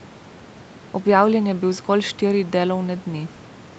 Objavljen je bil zgolj štiri delovne dni.